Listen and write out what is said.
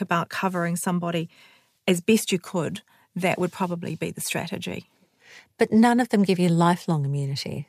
about covering somebody as best you could, that would probably be the strategy. But none of them give you lifelong immunity,